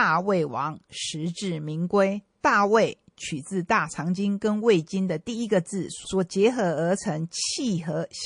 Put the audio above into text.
大胃王，实至名归。大胃取自大肠经跟胃经的第一个字所结合而成，契合消